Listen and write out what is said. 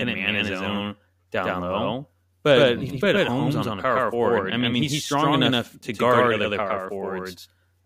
couldn't man his own down low. But mm-hmm. he put Holmes on a power forward. I mean, he's strong enough to guard other power forwards.